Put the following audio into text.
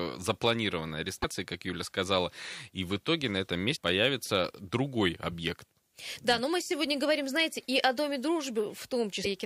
запланированная реставрация, как Юля сказала. И в итоге на этом месте появится другой объект. Да, но мы сегодня говорим, знаете, и о Доме дружбы, в том числе и